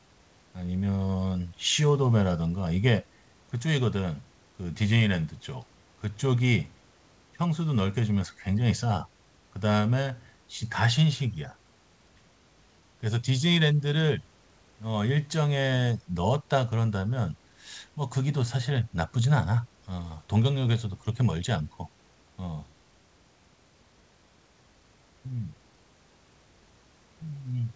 아니면 시오도메라던가, 이게 그쪽이거든. 그 디즈니랜드 쪽. 그쪽이 평수도 넓게 주면서 굉장히 싸. 그 다음에 다 신식이야. 그래서 디즈니랜드를 어, 일정에 넣었다 그런다면 뭐 거기도 사실 나쁘진 않아. 어, 동경역에서도 그렇게 멀지 않고. 어. 음. 음.